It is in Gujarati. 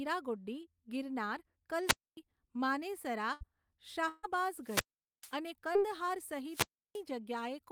ઇરાગુડ્ડી, ગિરનાર, કલસી, માનેસરા, શાહબાઝગઢી અને કંદહાર સહિત જગ્યાએ